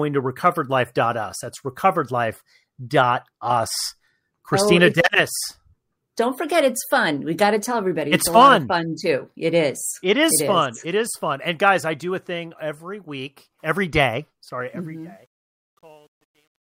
to recoveredlife.us. That's recoveredlife.us. Kristina oh, Dennis. Don't forget, it's fun. We got to tell everybody it's, it's fun. fun too. It is. It is it fun. Is. It is fun. And guys, I do a thing every week, every day. Sorry, every mm-hmm. day called The Daily